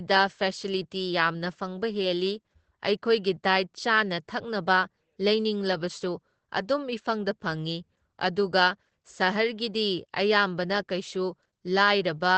facility ꯌꯥꯝꯅ ꯐꯪꯕ ꯍꯦꯜꯂꯤ, ꯑꯩꯈꯣꯏꯒꯤ ꯗꯥꯏꯠ ꯆꯥꯅ ꯊꯛꯅꯕ ꯂꯩꯅꯤꯡꯂꯕꯁꯨ ꯑꯗꯨꯝ ꯏꯐꯪꯗ ꯐꯪꯢ ꯑꯗꯨꯒ ꯁꯍꯔꯒꯤꯗꯤ ꯑꯌꯥꯝꯕꯅ ꯀꯩꯁꯨ ꯂꯥꯏꯔꯕ